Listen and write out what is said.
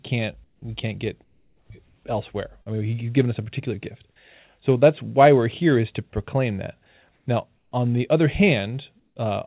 can't we can't get elsewhere. I mean, He's given us a particular gift, so that's why we're here is to proclaim that. Now, on the other hand, uh,